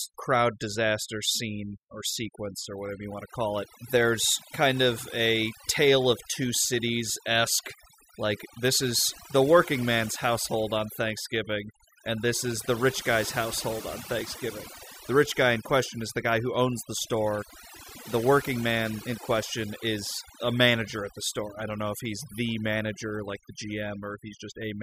crowd disaster scene or sequence or whatever you want to call it, there's kind of a tale of two cities esque. Like, this is the working man's household on Thanksgiving, and this is the rich guy's household on Thanksgiving. The rich guy in question is the guy who owns the store the working man in question is a manager at the store. I don't know if he's the manager, like the GM, or if he's just a